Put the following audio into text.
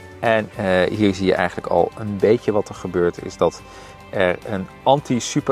En eh, hier zie je eigenlijk al een beetje wat er gebeurt. Is dat er een anti-super,